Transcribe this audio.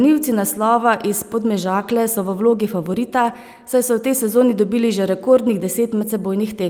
Branilci naslova iz Podmežakle so v vlogi favorita, saj so v tej sezoni dobili že rekordnih deset medsebojnih